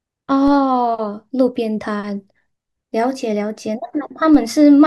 哦，路边摊？了解了解。那他们是